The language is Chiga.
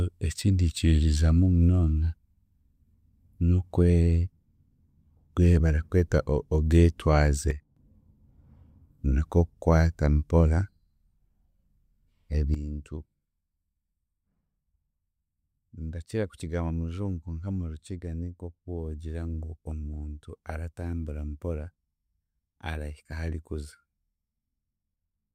eki ndiikiririzaamu munonga, n'okwe barakweta obwetwaze, nikw'okukwata mpora ebintu. Ndakira kukigamba mu Rujungu konka mu Rukiga ni nk'oku woogira ngu omuntu aratambura mpora arahika aharikuza,